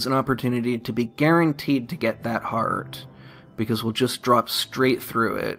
an opportunity to be guaranteed to get that heart, because we'll just drop straight through it.